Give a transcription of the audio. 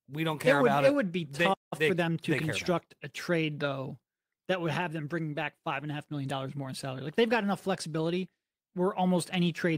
we don't care it would, about it. It would be tough they, for them to construct a trade though that would have them bringing back five and a half million dollars more in salary. Like they've got enough flexibility where almost any trade